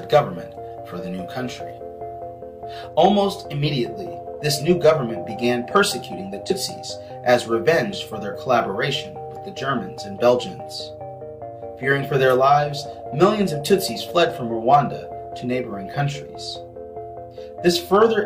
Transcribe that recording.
government for the new country. Almost immediately, this new government began persecuting the Tutsis as revenge for their collaboration with the Germans and Belgians. Fearing for their lives, millions of Tutsis fled from Rwanda to neighboring countries. This further